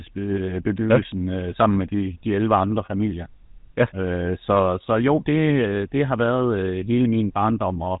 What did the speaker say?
kvældsbebyggelsen ja. øh, sammen med de, de 11 andre familier. Ja. Øh, så, så jo, det, øh, det har været øh, hele min barndom, og